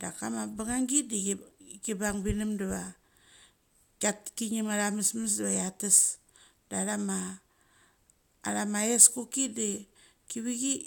Da bangngi de chadonel, chadonew chinem nani ahha masmas cha kia tes nget chadonel koki di va thetet deva chunow nani atha git ma chlan chia chi tet da bang pathem nget. Auk sa chula sa pe ma kunga da sa manatemgi angbes ki na bangbinem pa kama kung. Pa kung da manamtemgi daka ma bangngi de chibang binem deva chinem atha masmas deva chia tesh. Da chama ess koki de kivichi